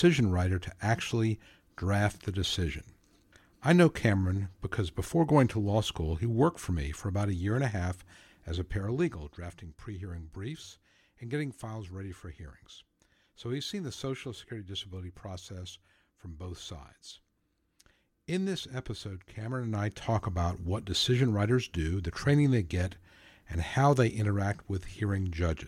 decision writer to actually draft the decision. I know Cameron because before going to law school, he worked for me for about a year and a half as a paralegal, drafting pre hearing briefs and getting files ready for hearings. So he's seen the Social Security disability process from both sides. In this episode, Cameron and I talk about what decision writers do, the training they get, and how they interact with hearing judges.